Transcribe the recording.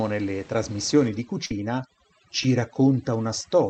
nelle trasmissioni di cucina, ci racconta una storia.